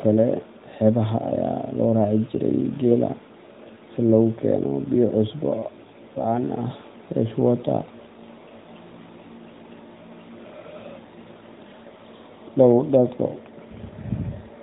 kale xeebaha ayaa loo raaci jiray geela si loogu keeno biyo cusbo la'aan ah fresh water, loogu dhaqo,